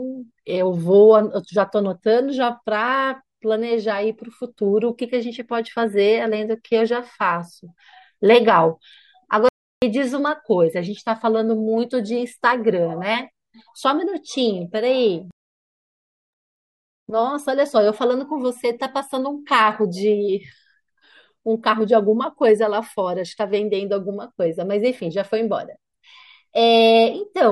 eu vou, an- eu já tô anotando já para planejar aí para o futuro o que que a gente pode fazer além do que eu já faço. Legal. Agora, me diz uma coisa, a gente está falando muito de Instagram, né? Só um minutinho, peraí. Nossa, olha só, eu falando com você, tá passando um carro de um carro de alguma coisa lá fora, está vendendo alguma coisa, mas enfim, já foi embora. É, então,